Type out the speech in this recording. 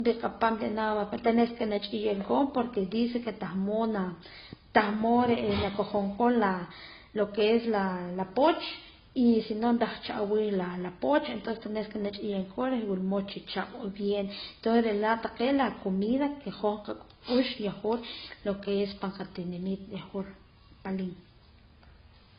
Rikapaam rinaam tenes que na ch'eyeen koon porque dice que tah mood na tah mood re' na qojon koon lo que es la la pooch y si no raja chi awih la pooch entonces tenes que na ch'eyeen koon reh wula mood chi chaq'wa bien entonces laa' taqee' la comida que hoj qak'ux yahwur lo que es pan qatinimiit yahwur palín.